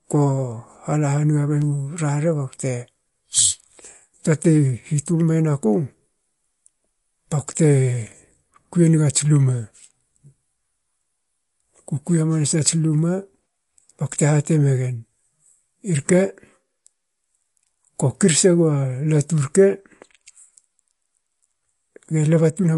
ko hala hange bengu rarre. Pota te hitul miyen aku bakte kui enga bakte kui enga luma bakte hati megen irke ko kirse gua latu rke bakute lebe tun